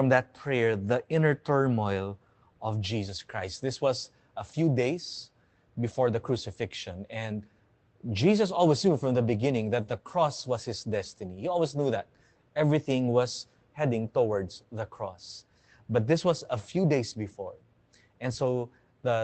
that prayer the inner turmoil of Jesus Christ. This was a few days before the crucifixion. And Jesus always knew from the beginning that the cross was his destiny. He always knew that everything was heading towards the cross. But this was a few days before. And so the,